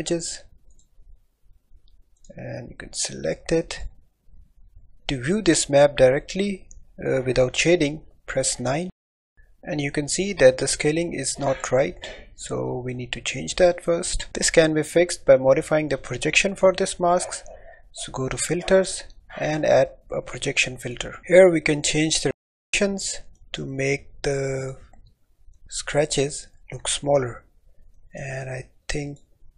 images and you can select it. To view this map directly uh, without shading press 9 and you can see that the scaling is not right so we need to change that first. This can be fixed by modifying the projection for this mask. So go to filters and add a projection filter here we can change the repetitions to make the scratches look smaller and I think